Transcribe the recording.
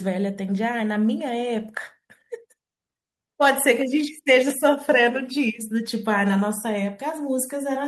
velha tem de, ah, na minha época. Pode ser que a gente esteja sofrendo disso, do tipo, ah, na nossa época as músicas eram